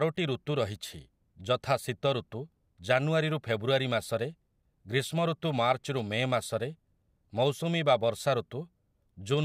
ଚାରୋଟି ଋତୁ ରହିଛି, ଯଥା ଶୀତ ଋତୁ, ଜାନୁଆରୀ ରୁ ଫେବୃଆରୀ ମାସରେ, ଗ୍ରୀଷ୍ମ ଋତୁ ମାର୍ଚ୍ଚ ରୁ ମେ ମାସରେ, ମୌସୁମୀ ବା ବର୍ଷା ଋତୁ, ଜୁନ